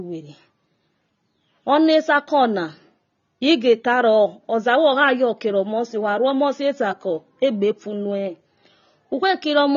uwele ona etsakona igetalo ozaivo akhoyo okolo. omosi, ukharuo